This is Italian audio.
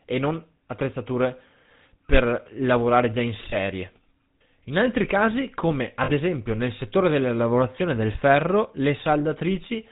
e non attrezzature per lavorare già in serie. In altri casi, come ad esempio nel settore della lavorazione del ferro, le saldatrici